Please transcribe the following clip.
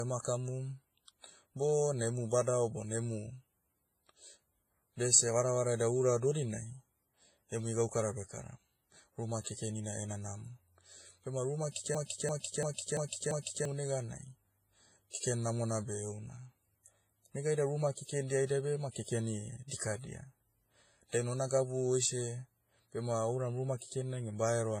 bemakamum, bona emu badaho bona emu, bese varavara eda ura dodinai, emui gaukara bekaram. Ruma kekenina ena namo. Bema ruma keken neganai, keken namona beh heuna. Negaida ruma kekendia haidia beh ma kekeni, dikadia. Dainai ona gabu oise, bema ouram ruma keken nege baheroa